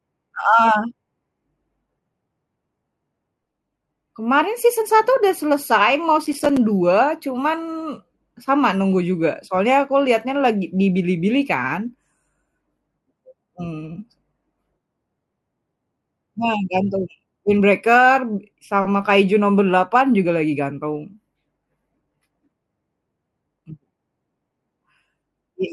Kemarin season satu udah selesai, mau season 2, cuman sama nunggu juga, soalnya aku lihatnya lagi di Bilibili kan, mmm, nah gantung, Windbreaker sama Kaiju Nomor delapan juga lagi gantung. Ya